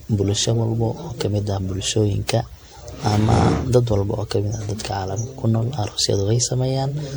bulsha walbo oo kamid ah bulshoyinka ama dad walbo oo kamid ah dadka calamka kunol arosyada wey sameyan